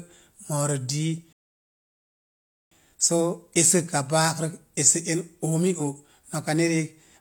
moorə dii, soo esəka baakrək esə en oomi o, noka ni riitku